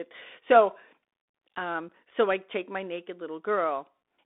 So um so I take my naked little girl